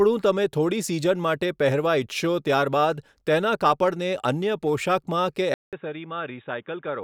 કપડું તમે થોડી સીઝન માટે પહેરવા ઇચ્છશો ત્યારબાદ તેનાં કાપડને અન્ય પોશાકમાં કે એસેસરીમાં રિસાઇકલ કરો.